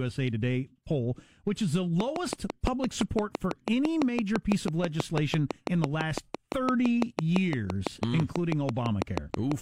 USA Today poll, which is the lowest public support for any major piece of legislation in the last 30 years, mm. including Obamacare. Oof